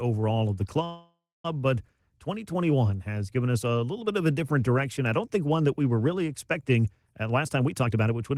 overall of the club. But 2021 has given us a little bit of a different direction. I don't think one that we were really expecting uh, last time we talked about it, which would